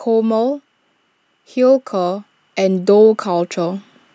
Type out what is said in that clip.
Chomel Hilker and Dough Culture